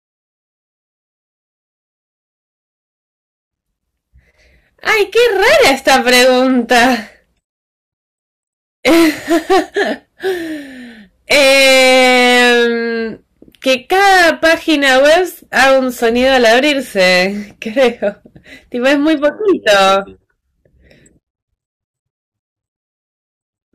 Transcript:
Ay, qué rara esta pregunta. Em, que cada página web haga un sonido al abrirse, creo. Tipo, es muy poquito.